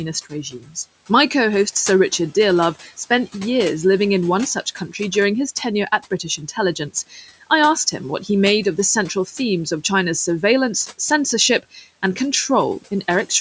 regimes. My co host Sir Richard Dearlove spent years living in one such country during his tenure at British intelligence. I asked him what he made of the central themes of China's surveillance, censorship, and control in Erich